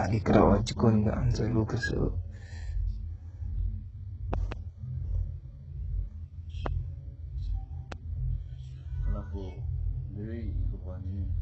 waxaan dihi karaa waa jikoniga cuntada lagu karsado.